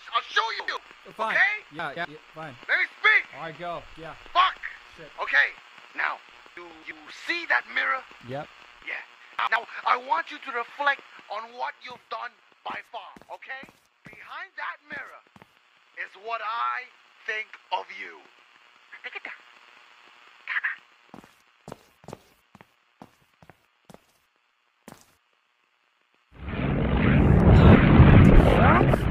I'll show you. Fine. Okay? Yeah, yeah. Fine. Let me speak. All right, go. Yeah. Fuck. Shit. Okay. Now, you see that mirror? Yep. Yeah. Now, I want you to reflect on what you've done by far, okay? Behind that mirror is what I think of you. Look at that.